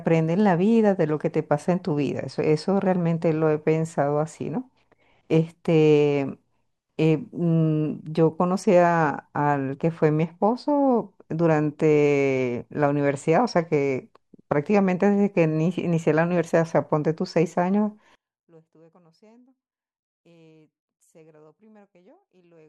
aprende en la vida, de lo que te pasa en tu vida, eso, eso realmente lo he pensado así, ¿no? Este, eh, mm, yo conocí a- al que fue mi esposo durante la universidad, o sea que prácticamente desde que inici- inicié la universidad, o sea, ponte tus seis años, lo estuve conociendo. Eh, se graduó primero que yo y